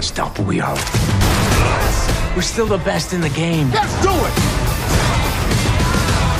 messed up we are. We're still the best in the game. Let's do it!